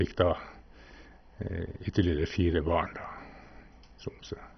fikk da ytterligere fire barn, da, i Tromsø.